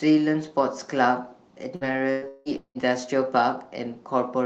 Ceylon Sports Club Admiralty Industrial Park and corporative